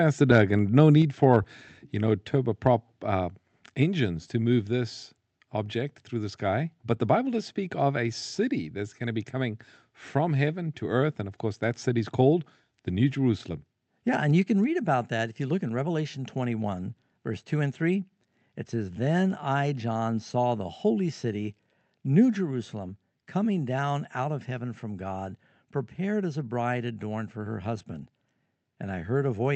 Pastor Doug. And no need for, you know, turboprop uh, engines to move this object through the sky. But the Bible does speak of a city that's going to be coming from heaven to earth. And of course, that city is called the New Jerusalem. Yeah, and you can read about that if you look in Revelation 21, verse 2 and 3. It says, Then I, John, saw the holy city, New Jerusalem, coming down out of heaven from God, prepared as a bride adorned for her husband. And I heard a voice